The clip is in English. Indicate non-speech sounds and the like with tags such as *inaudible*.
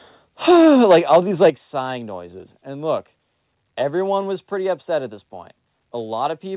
*sighs* huh, like all these like sighing noises. And look, everyone was pretty upset at this point. A lot of